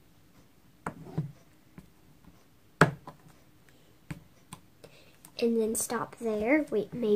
and then stop there. Wait, maybe